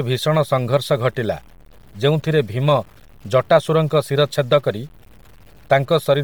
ଭୀଷଣ ସଂଘର୍ଷ ଘଟିଲା, ଯେଉଁଥିରେ ଭୀମ ଜଟାସୁରଙ୍କ ଶିରଚ୍ଛେଦ କରି, ତାଙ୍କ